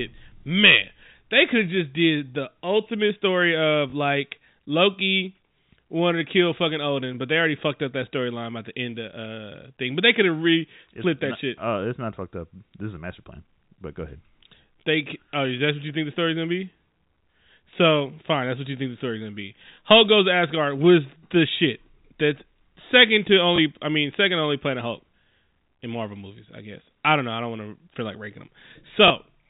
man, they could have just did the ultimate story of like Loki wanted to kill fucking Odin, but they already fucked up that storyline by the end of uh thing. But they could have re flipped that shit. Oh, uh, it's not fucked up. This is a master plan. But go ahead. They oh, is that what you think the story's gonna be? So fine, that's what you think the story's gonna be. Hulk goes to Asgard was the shit. That's second to only, I mean, second only Planet Hulk in Marvel movies, I guess. I don't know. I don't want to feel like ranking them. So,